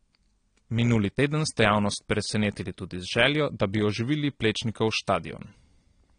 Minuli teden ste javnost presenetili tudi z željo, da bi oživili Plečnikov štadion.